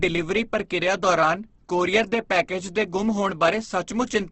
delivery ਪ੍ਰਕਿਰਿਆ ਦੌਰਾਨ courier ਦੇ ਪੈਕੇਜ ਦੇ ਗੁੰਮ ਹੋਣ ਬਾਰੇ ਸੱਚਮੁੱਚ ਚਿੰਤਤ